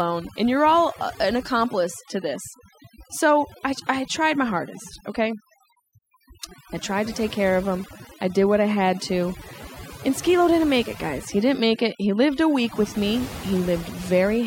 alone, and you're all uh, an accomplice to this. So I I tried my hardest. Okay, I tried to take care of him. I did what I had to. And Skilo didn't make it, guys. He didn't make it. He lived a week with me. He lived very